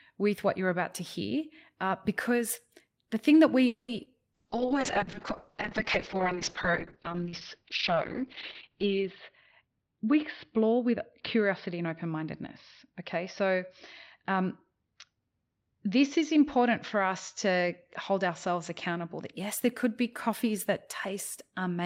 with what you're about to hear, uh, because the thing that we always advocate advocate for on this pro on this show is we explore with curiosity and open mindedness. Okay, so um, this is important for us to hold ourselves accountable that yes, there could be coffees that taste